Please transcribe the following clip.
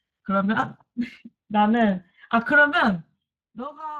그러면 나는, 아, 그러면, 너가